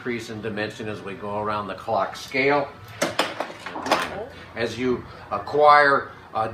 decrease in dimension as we go around the clock scale. As you acquire uh,